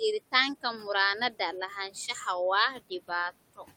Jiritaanka murannada lahaanshaha waa dhibaato.